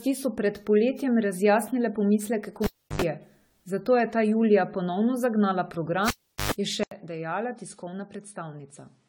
so pred poletjem razjasnile pomisleke zato je ta julija ponovno zagnala program, je še dejala tiskovna predstavnica.